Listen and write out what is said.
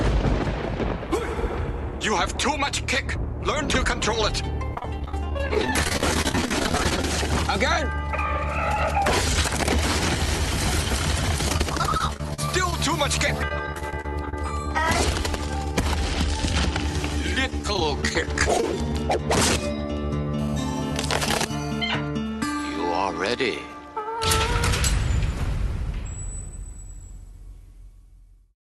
You have too much kick. Learn to control it. Again. Still too much kick. Little kick. You are ready.